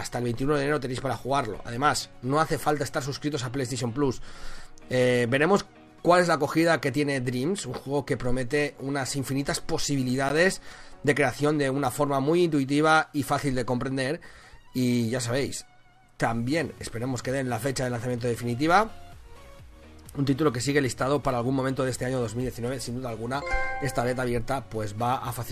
hasta el 21 de enero tenéis para jugarlo. Además, no hace falta estar suscritos a PlayStation Plus. Eh, veremos cuál es la acogida que tiene Dreams, un juego que promete unas infinitas posibilidades de creación de una forma muy intuitiva y fácil de comprender. Y ya sabéis, también esperemos que den la fecha de lanzamiento definitiva un título que sigue listado para algún momento de este año 2019, sin duda alguna, esta beta abierta pues va a